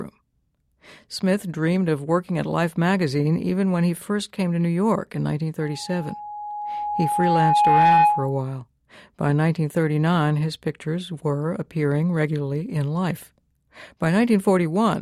Smith dreamed of working at Life magazine even when he first came to New York in 1937. He freelanced around for a while. By 1939, his pictures were appearing regularly in Life. By 1941,